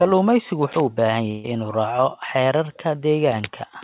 Kalluumeysigu wuxuu u baahan yahay inuu raaco xeerarka deegaanka.